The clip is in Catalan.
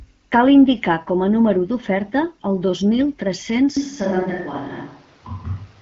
Cal indicar com a número d'oferta el dos mil tres-cents setanta-quatre.